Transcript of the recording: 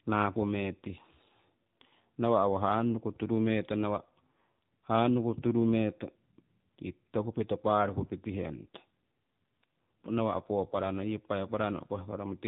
naakumetihe nawa' owo hannuku turumeto hannuku turumeto tii toto kuupito paaruku pitihe nutong. Nawa' four parano yii fiveparano uukowah karo turu metihe